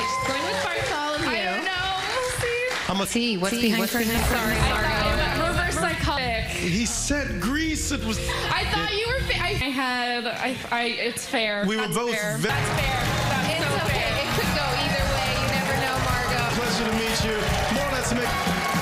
I'm a see what's behind curtain. Sorry, was reverse psychotic. He said Greece. It was. I thought you were. I, I, had. I, I. It's fair. We were That's both. Fair. That's fair. That's it's so okay. Fair. It could go either way. You never know, Margot. Pleasure to meet you. More let's